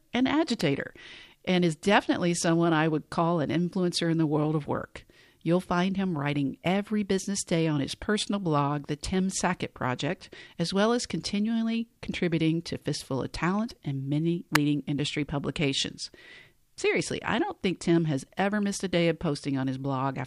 and agitator, and is definitely someone I would call an influencer in the world of work. You'll find him writing every business day on his personal blog, The Tim Sackett Project, as well as continually contributing to Fistful of Talent and many leading industry publications. Seriously, I don't think Tim has ever missed a day of posting on his blog